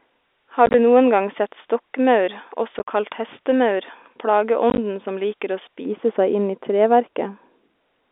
Har du noen gang sett stokkmaur, også kalt hestemaur, plageånden som liker å spise seg inn i treverket?